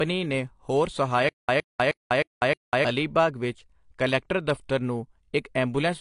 ਨੇ ਹੋਰ ਸਹਾਇਕ ਅਲੀਬਾਗ ਵਿੱਚ ਕਲੈਕਟਰ ਦਫ਼ਤਰ ਨੂੰ ਇੱਕ ਐੈਂਬੂਲੈਂਸ